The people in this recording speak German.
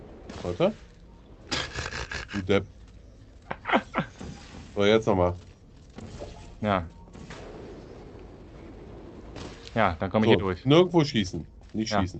Warte. Du Depp. So, jetzt nochmal. Ja. Ja, dann komme so, ich hier durch. Nirgendwo schießen. Nicht ja. schießen.